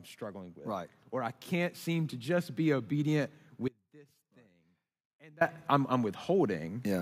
struggling with. Right. Or I can't seem to just be obedient with that I'm, I'm withholding. Yeah